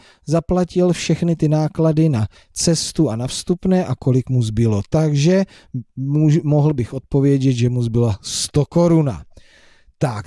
zaplatil všechny ty náklady na cestu a na vstupné a kolik mu zbylo. Takže můž, mohl bych odpovědět, že mu zbyla 100 koruna. Tak,